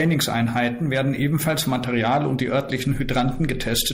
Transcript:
Trainingseinheiten werden ebenfalls Material und die örtlichen Hydranten getestet